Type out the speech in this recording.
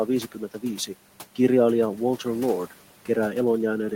1955 kirjailija Walter Lord kerää elonjääneiden